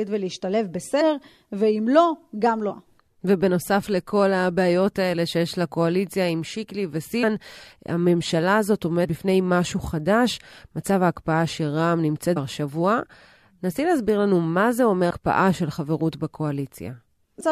ולהשתלב, בסדר, ואם לא, גם לא ובנוסף לכל הבעיות האלה שיש לקואליציה עם שיקלי וסילמן, הממשלה הזאת עומדת בפני משהו חדש, מצב ההקפאה שרע"מ נמצאת כבר שבוע. נסי להסביר לנו מה זה אומר הקפאה של חברות בקואליציה. מצב